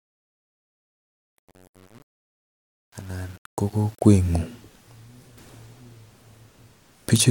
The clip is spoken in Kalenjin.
en korengung Anan ko kokwengung